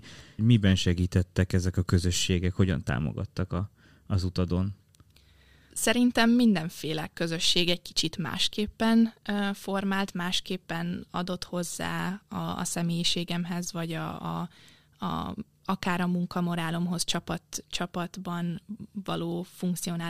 miben segítettek ezek a közösségek, hogyan támogattak a, az utadon? Szerintem mindenféle közösség egy kicsit másképpen uh, formált, másképpen adott hozzá a, a személyiségemhez, vagy a, a, a akár a munkamorálomhoz, csapat, csapatban való